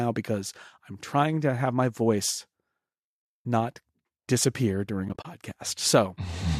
because I'm trying to have my voice not disappear during a podcast. So.